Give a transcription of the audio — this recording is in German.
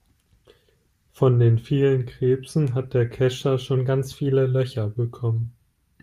Von den vielen Krebsen hat der Kescher schon ganz viele Löcher bekommen.